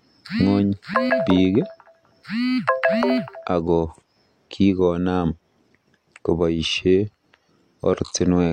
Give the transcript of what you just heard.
ng'ony biik ako kikoonam koboisie ortinwek